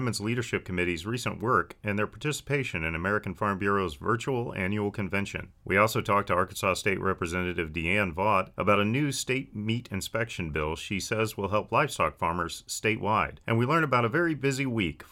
Women's Leadership Committee's recent work and their participation in American Farm Bureau's virtual annual convention. We also talk to Arkansas State Representative DeAnn Vaught about a new state meat inspection bill she says will help livestock farmers statewide. And we learn about a very busy week